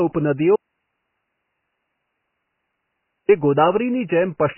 ઉપનદીઓમાં, જે ગોદાવરીની જેમ